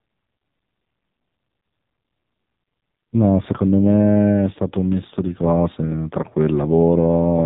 No, secondo me è stato un misto di cose, tra cui il lavoro,